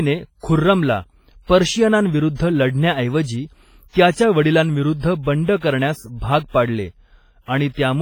खुर्रमला, पर्शियनांविरुद्ध लढण्याऐवजी त्याच्या वडिलांविरुद्ध बंड करण्यास भाग पाडले आणि त्यामुळे